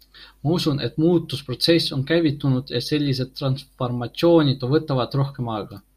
Ma usun, et muutusprotsess on käivitunud ja sellised transformatsioonid võtavad rohkem aega.